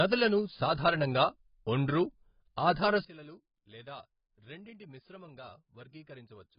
నదులను సాధారణంగా ఒండ్రు, ఆధారశిలలు లేదా రెండింటి మిశ్రమంగా వర్గీకరించవచ్చు.